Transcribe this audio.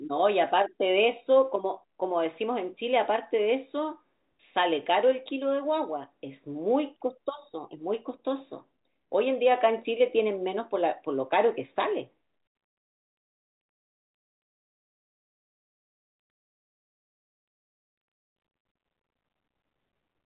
y aparte de eso, como, como decimos en Chile, aparte de eso, sale caro el kilo de guagua. Es muy costoso, es muy costoso. Hoy en día acá en Chile tienen menos por la- por lo caro que sale.